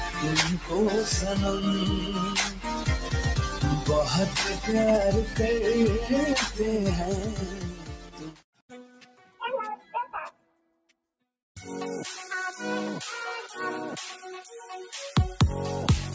तुमको सनम बहुत प्यार करते